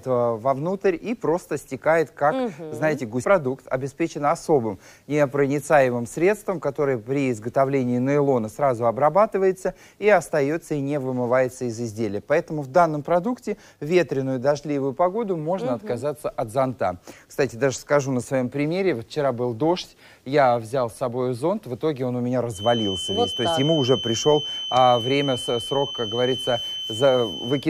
э, вовнутрь и просто стекает, как, угу. знаете, гусиный продукт обеспечен особым непроницаемым средством, которое при изготовлении нейлона сразу обрабатывается и остается и не вымывается из изделия. Поэтому в данном продукте в ветреную дождливую погоду можно угу. отказаться от зонта. Кстати, даже скажу на своем примере. Вчера был дождь, я взял с собой зонт, в итоге он у меня развалился весь. Так. То есть ему уже пришел а, время, срок, как говорится, за, выкидывать